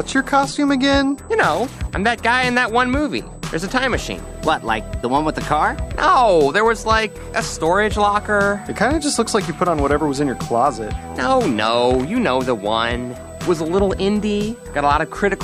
your costume again? You know, I'm that guy in that one movie. There's a time machine. What, like the one with the car? No, there was like a storage locker. It kind of just looks like you put on whatever was in your closet. No, no, you know the one. It was a little indie, got a lot of critical